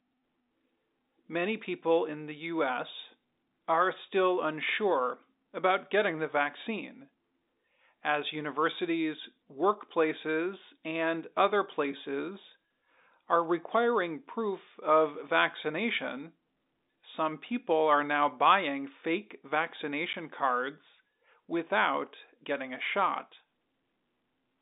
Many people in the US are still unsure about getting the vaccine, as universities, workplaces, and other places are requiring proof of vaccination. Some people are now buying fake vaccination cards without getting a shot.